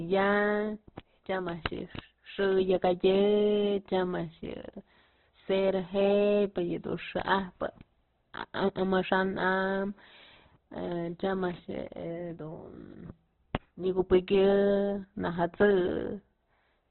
ya, tyam a'ax yë xë yak jadyë, tyam a'ax yë cera jebyë yëdun xa'axjpë amaxa'an tyam a'ax jedun nyëkubëkyë najësë'ë